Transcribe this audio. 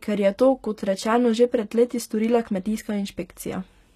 ker je to, kot rečeno, že pred leti storila kmetijska inšpekcija.